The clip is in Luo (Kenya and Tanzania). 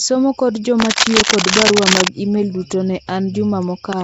somo kod jomatiyo kod barua mag email duto ne an juma mokalo